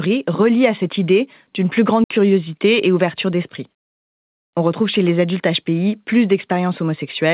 Gauvry relie à cette idée d'une plus grande curiosité et ouverture d'esprit. On retrouve chez les adultes HPI plus d'expériences homosexuelles,